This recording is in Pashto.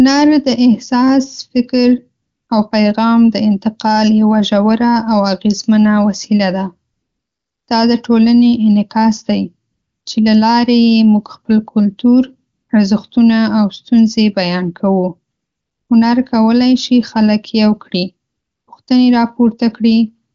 هنر د احساس، فکر او پیغام د انتقال یوه ژوره او اغېزمنه وسیله ده. دا د ټولنې انعکاس دی، چې له لارې یې موږ خپل کلتور، ارزښتونه او ستونزې بیان کوو. هنر کولی شي خلک یو کړي، پوښتنې راپورته کړي